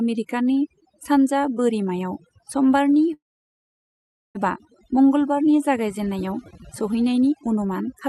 आमेरिकानि सानजा बोरिमायाव समबारनि एबा मंगलबारनि जागायजेननायाव सौहैनायनि अनुमान